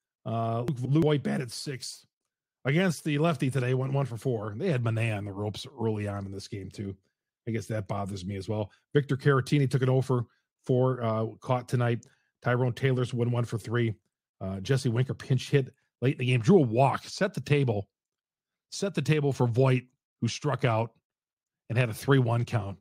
Uh, Luke Voit batted sixth. Against the lefty today, went one for four. They had Manaea on the ropes early on in this game, too. I guess that bothers me as well. Victor Caratini took an over for uh, caught tonight. Tyrone Taylor's win one for three. Uh, Jesse Winker pinch hit late in the game. Drew a walk, set the table, set the table for Voit, who struck out and had a 3 1 count.